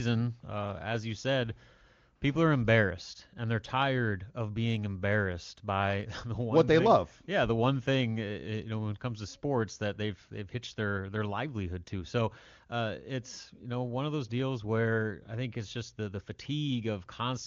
reason, uh, as you said, people are embarrassed and they're tired of being embarrassed by the one what they thing, love. Yeah, the one thing uh, uh, you know when it comes to sports that they've they've hitched their their livelihood to. So uh, it's you know one of those deals where I think it's just the the fatigue of constantly